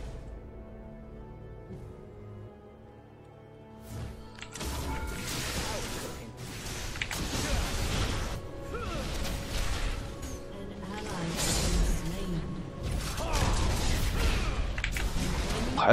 I